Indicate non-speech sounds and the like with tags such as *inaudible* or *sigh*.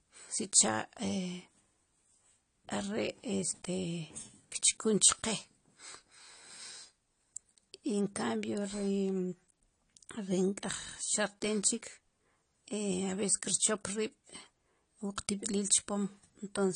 Sicha' *hesitation* are' este kchkun chqe encambio ri ri nk'ej xarten chik e abes kir chop riib' wu qtib'lil chpom entons